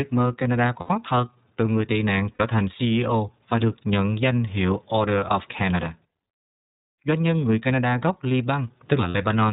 giấc mơ Canada có thật từ người tị nạn trở thành CEO và được nhận danh hiệu Order of Canada. Doanh nhân người Canada gốc Liban, tức là Lebanon,